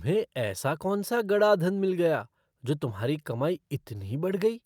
तुम्हें ऐसा कौनसा गड़ा धन मिल गया जो तुम्हारी कमाई इतनी बढ़ गई?